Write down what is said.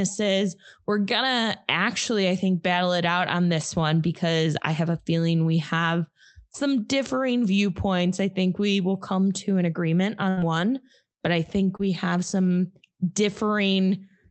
weaknesses. We're going to actually, I think, battle it out on this one because I have a feeling we have some differing viewpoints. I think we will come to an agreement on one, but I think we have some differing